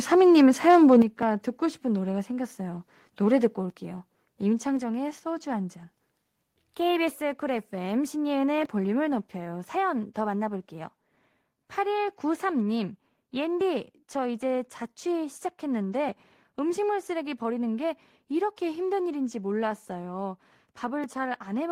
사연 보니까 듣고 싶은 노래가 생겼어요. 노래 듣고 올게요. 임창정의 소주 한 잔. KBS 쿨 FM 신예은의 볼륨을 높여요. 사연 더 만나볼게요. 8193님, 옌디, 저 이제 자취 시작했는데 음식물 쓰레기 버리는 게 이렇게 힘든 일인지 몰랐어요. 밥을 잘 안 해